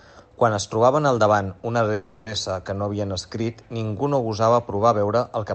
Quan es trobaven al davant una adreça «que no havien escrit», ningú no gosava «provar» a veure el